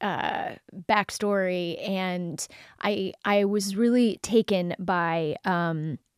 uh, backstory, and I I was really taken by um,